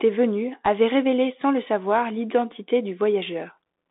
venue, avait révélé sans le savoir l'identité du voyageur.